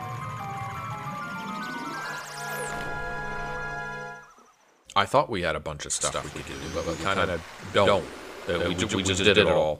I thought we had a bunch of stuff we could do, but we kind of don't. Uh, we, ju we just did it all.